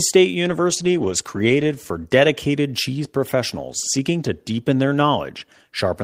State University was created for dedicated cheese professionals seeking to deepen their knowledge, sharpen